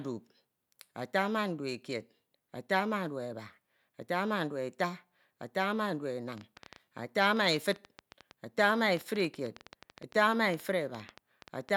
dup, ata ma dupekied, ata ma dupeba, ata ma dupeta, ata ma dupenam, ata ma efud, ata ma efudekied, ata ma efudeba, ata